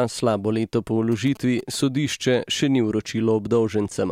slabo leto po vložitvi sodišče še ni vročilo obdolžencema.